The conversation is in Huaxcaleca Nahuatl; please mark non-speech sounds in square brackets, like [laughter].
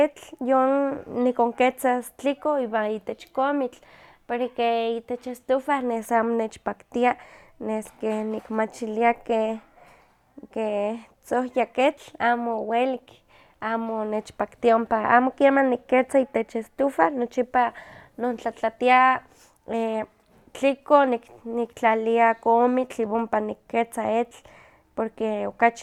etl, yon nikonketzas tliko itech komitl, porque itech estufa nes amo nechpaktia, nes keh nikmachilia keh keh tzohyak etl, amo welik amo nechpaktia ompa, amo keman niketza itech estufa, nochipa nontlatlatia [hesitation] tliko niktlali komitl, iwa ompa niketza etl, porque okachi